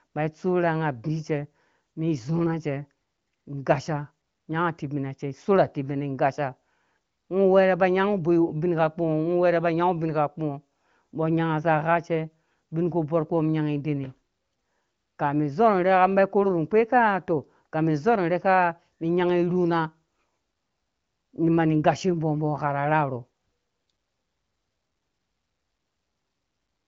bai tsu rha nga bi mi zurhã cɛ gasha nyang atubina cɛ sorh atubina gasha ngɔ wɛrɛ ba nyangu ubingha ngɔ wɛrɛ ba nyangu ubunha pku ngɔ mbɔ nyanga za gha cɛ binku kpo mi dene kame zuwa na rheka ba korhe nu rheka mi nyangi rhuna ni mani gasha mbɔ gha rha rharɔ.